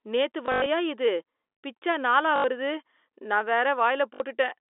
நேத்து வடையா இது, பிச்சா நாலா வருது, நான் வேற வாயில போட்டுட்டேன்.